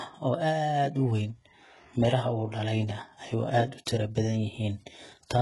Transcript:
ah oo aad u weyn, midhaha uu dhalayna ayuu aad u tiro badan yihiin,